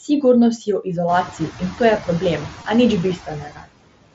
Sigurno si v izolaciji in to je problem, a nič bistvenega.